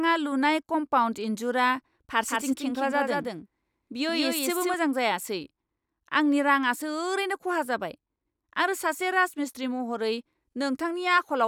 लुनाय कम्पाउन्ड इनजुरआ फारसेथिं खेंख्रा जादों, बेयो एसेबो मोजां जायासै, आंनि राङासो ओरैनो खहा जाबाय, आरो सासे राजमिस्त्री महरै नोंथांनि आखलाव